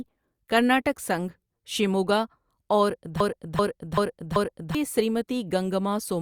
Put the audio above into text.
کرناٹک سنگھ، شیموگہ، اور کے سریمتی گنگمّا